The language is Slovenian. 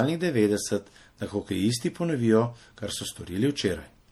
devetdeset, da hokejisti ponovijo, kar so storili včeraj.